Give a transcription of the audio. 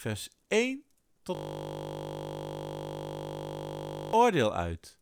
vers 1 tot oordeel uit,